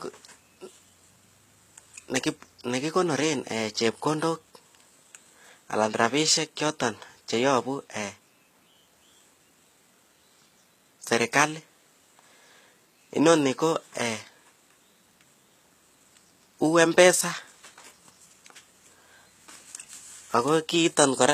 negikonoreen um eeh chepkondook anna rabishek choton cheobu eeh serkali, inoni ko eeh uu mpesa, ago kiiton kora